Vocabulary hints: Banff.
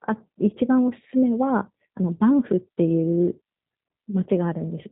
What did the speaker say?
あ、一番おすすめは、あの、バンフっていう街があるんです。